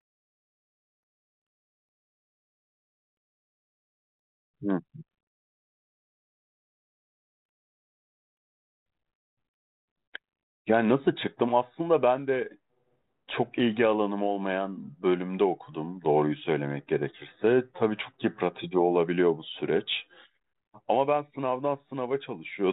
Hı. Yani nasıl çıktım? Aslında ben de çok ilgi alanım olmayan bölümde okudum, doğruyu söylemek gerekirse. Tabii çok yıpratıcı olabiliyor bu süreç. Ama ben sınavdan sınava çalışıyordum.